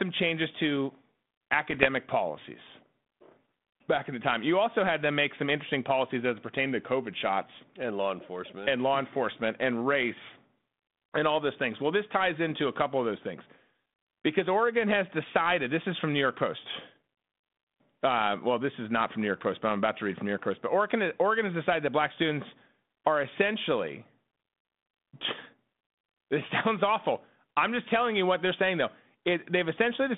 some changes to academic policies back in the time. You also had them make some interesting policies as pertained to COVID shots and law enforcement and law enforcement and race and all those things. Well, this ties into a couple of those things because Oregon has decided. This is from New York Post uh, well, this is not from New York Post, but I'm about to read from New York Post. But Oregon, Oregon has decided that black students are essentially. This sounds awful. I'm just telling you what they're saying, though. It, they've essentially